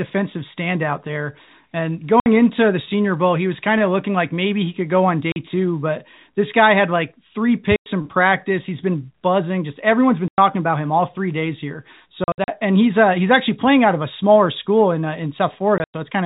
defensive standout there. And going into the Senior Bowl, he was kind of looking like maybe he could go on day two, but this guy had like three picks in practice. He's been buzzing. Just everyone's been talking about him all three days here. So that, and he's uh, he's actually playing out of a smaller school in uh, in South Florida, so it's kind